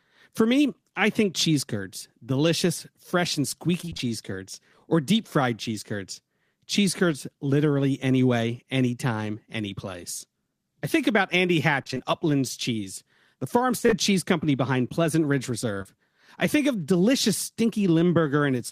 For me, I think cheese curds delicious, fresh, and squeaky cheese curds, or deep fried cheese curds. Cheese curds literally anyway, anytime, any place. I think about Andy Hatch and Upland's Cheese, the farmstead cheese company behind Pleasant Ridge Reserve. I think of delicious, stinky Limburger and its